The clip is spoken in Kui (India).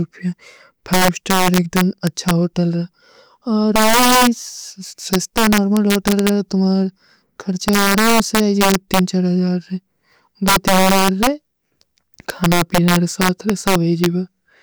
ଖର୍ଚ ଆଈବା।